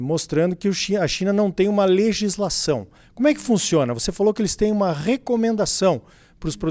mostrando que a China não tem uma legislação. Como é que funciona? Você falou que eles têm uma recomendação para os